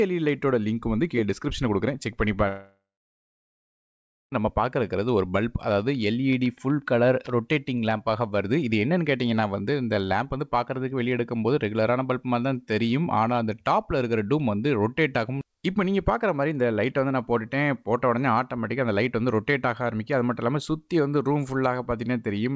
LED லைட்டோட link வந்து K டிஸ்கிரிப்ஷனில் கொடுக்குறேன் செக் பண்ணி நம்ம பார்க்கறது ஒரு பல்ப் அதாவது எல்இடி ஃபுல் கலர் ரொட்டேட்டிங் லேம்பாக வருது இது என்னென்னு கேட்டிங்கன்னா வந்து இந்த லேம்ப் வந்து பார்க்குறதுக்கு வெளியெடுக்கும் போது ரெகுலரான பல்ப் மாதிரி தான் தெரியும் ஆனால் அந்த டாப்பில் இருக்கிற டூம் வந்து ரொட்டேட் ஆகும் இப்போ நீங்கள் பார்க்குற மாதிரி இந்த லைட்டை வந்து நான் போட்டுட்டேன் போட்ட உடனே ஆட்டோமேட்டிக்காக அந்த லைட் வந்து ரொட்டேட் ஆக ஆரம்பிக்கும் அது மட்டும் இல்லாமல் சுற்றி வந்து ரூம் ஃபுல்லாக பார்த்தீங்கன்னா தெரியும்